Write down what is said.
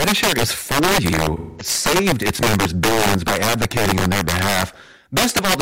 Medi-Share is for you. saved its members billions by advocating on their behalf. Best of all, the